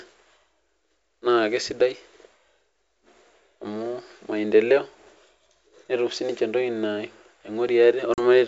naa kesidai amu, maendeleo netum sininche etoki naingorie atee ormareita